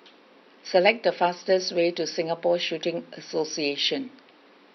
select the fastest way to Singapore Shooting Association